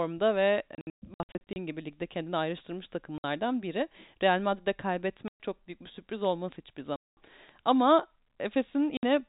formda ve yani bahsettiğin gibi ligde kendini ayrıştırmış takımlardan biri. Real Madrid'e kaybetmek çok büyük bir sürpriz olmaz hiçbir zaman. Ama Efes'in yine